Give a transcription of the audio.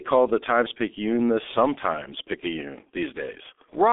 call the Times Picayune the sometimes Picayune these days. Right.